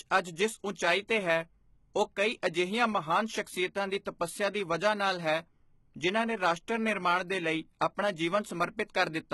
ਅੱਜ ਜਿਸ ਉਚਾਈ ਤੇ ਹੈ, ਉਹ ਕਈ ਅਜਿਹੀਆਂ ਮਹਾਨ ਸ਼ਖਸੀਅਤਾਂ ਦੀ ਤਪੱਸਿਆ ਦੀ ਵਜ੍ਹਾ ਨਾਲ ਹੈ, ਜਿਨ੍ਹਾਂ ਨੇ ਰਾਸ਼ਟਰ ਨਿਰਮਾਣ ਦੇ ਲਈ ਆਪਣਾ ਜੀਵਨ ਸਮਰਪਿਤ ਕਰ